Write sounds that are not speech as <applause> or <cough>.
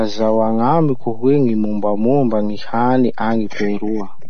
Lazao agnamiko hoe gny mombamomba gny hany agny Peroa? <noise>